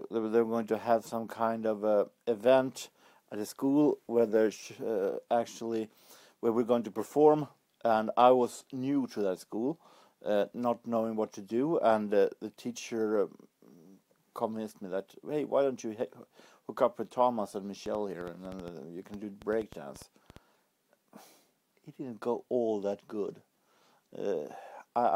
were going to have some kind of event at a school where there's uh, actually where we're going to perform, and I was new to that school, uh, not knowing what to do, and uh, the teacher um, convinced me that hey, why don't you hook up with Thomas and Michelle here, and then uh, you can do breakdance. It didn't go all that good. Uh, I, I,